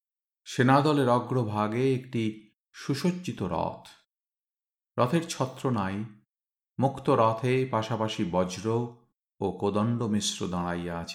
সেনাদলের অগ্রভাগে একটি সুসজ্জিত রথ রথের ছত্র নাই মুক্ত রথে পাশাপাশি বজ্র ও কোদণ্ড মিশ্র দাঁড়াইয়া